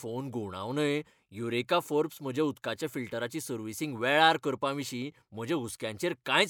phone घुंवडावनय Eureka Forbes म्हज्या उदकाच्या फिल्टराची सर्व्हिसींग वेळार करपाविशीं म्हज्या हुस्क्यांचेर कांयच